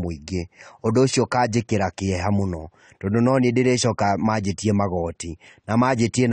mũingĩ. Ũndũ ũcio ũkanjĩkĩra kĩeha mũno, tondũ no niĩ ndĩrĩcoka manjĩtie magoti, na manjĩtie na